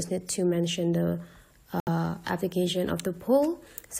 need to mention the uh, application of the poll